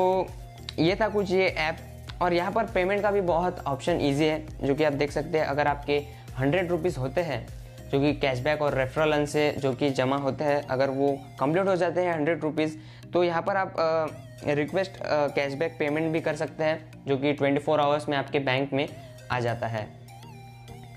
so, ये था कुछ ये ऐप और यहाँ पर पेमेंट का भी बहुत ऑप्शन ईजी है जो कि आप देख सकते हैं अगर आपके हंड्रेड रुपीज़ होते हैं जो कि कैशबैक और रेफरल से जो कि जमा होते हैं अगर वो कंप्लीट हो जाते हैं हंड्रेड रुपीज़ तो यहाँ पर आप रिक्वेस्ट कैशबैक पेमेंट भी कर सकते हैं जो कि ट्वेंटी फोर आवर्स में आपके बैंक में आ जाता है